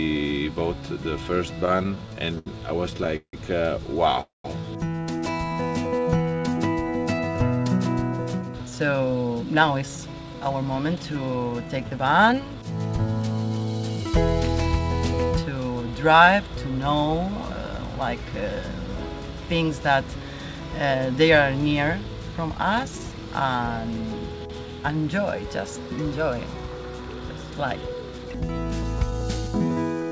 He bought the first band and I was like, uh, wow. So now is our moment to take the van, to drive, to know uh, like uh, things that uh, they are near from us and enjoy, just enjoy like.